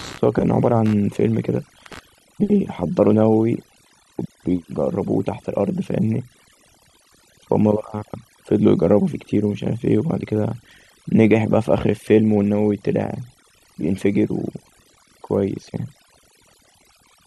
بس هو كان عبارة عن فيلم كده بيحضروا نووي وبيجربوه تحت الأرض فاهمني فهم بقى فضلوا يجربوا فيه كتير ومش عارف ايه وبعد كده نجح بقى في آخر الفيلم والنووي طلع بينفجر وكويس يعني